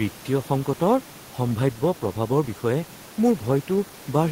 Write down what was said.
বিত্তীয় সংকটৰ সম্ভাৱ্য প্ৰভাৱৰ বিষয়ে মোৰ ভয়টো